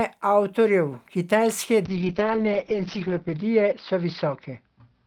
avtorjev kitajske digitalne enciklopedije so visoke.